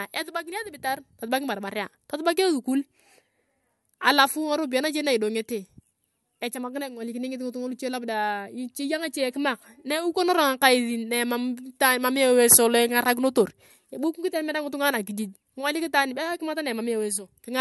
esabakini esibitar tosubak ngibarbarea, tosubak esukul alu ngarapiyae nache na idongefu echamikina ingolikinea ngesi ngitunga luche labda eya ngache kimak na eukonoro ngakais na emam itaan mam eweso io ingaraki notor bu kitembenak ngitunga anakijiji. Kingolik itaam be akimat na emam euweso,